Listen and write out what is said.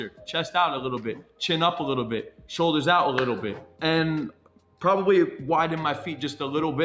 chest out a little bit, chin up a little bit, shoulders out a little bit, and probably widen my feet just a little